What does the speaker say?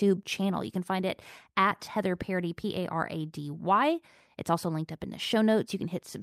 channel. You can find it at Heather Parady, P A R A D Y. It's also linked up in the show notes. You can hit